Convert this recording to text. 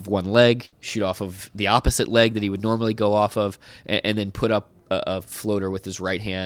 of one leg, shoot off of the opposite leg that he would normally go off of, and, and then put up a, floater with his right hand